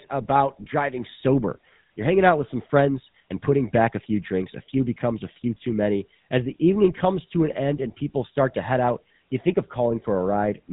about driving sober. You're hanging out with some friends and putting back a few drinks. A few becomes a few too many. As the evening comes to an end and people start to head out, you think of calling for a ride.